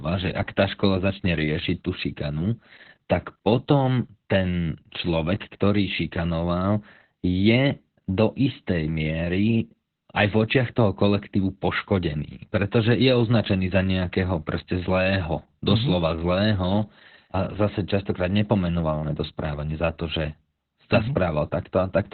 že ak tá škola začne riešiť tú šikanu, tak potom ten človek, ktorý šikanoval, je do istej miery aj v očiach toho kolektívu poškodený, pretože je označený za nejakého proste zlého, mhm. doslova mm-hmm. zlého a zase častokrát nepomenúvame to správanie za to, že sa mm-hmm. takto a takto